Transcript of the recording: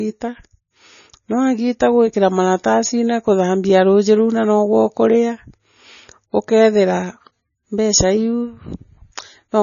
oogita, noogita gwikira maratasine, kuthaombia a ruuji vou nogwe ukurea, ukethira mbeca iu